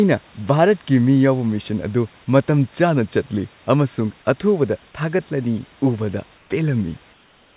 ꯑꯩꯅ ꯚꯥꯔꯠꯀꯤ ꯃꯤ ꯌꯥꯎꯕ ꯃꯤꯁꯟ ꯑꯗꯨ ꯃꯇꯝ ꯆꯥꯅ ꯆꯠꯂꯤ ꯑꯃꯁꯨꯡ ꯑꯊꯨꯕꯗ ꯊꯥꯒꯠꯂꯅꯤ ꯎꯕꯗ ꯄꯦꯜꯂꯝꯃꯤ꯫